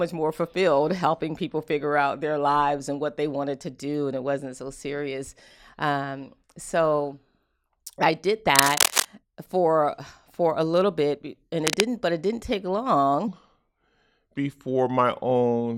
much more fulfilled helping people figure out their lives and what they wanted to do and it wasn't so serious. Um, so I did that for for a little bit and it didn't but it didn't take long before my own